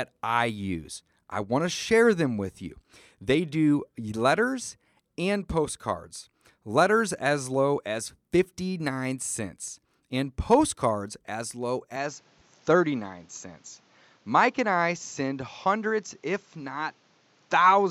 I use. I want to share them with you. They do letters and postcards. Letters as low as 59 cents and postcards as low as 39 cents. Mike and I send hundreds, if not thousands,